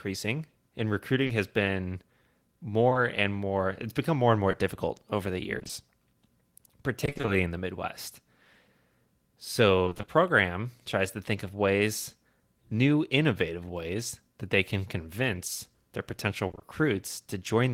increasing in recruiting has been more and more, it's become more and more difficult over the years, particularly in the Midwest. So the program tries to think of ways, new innovative ways, that they can convince their potential recruits to join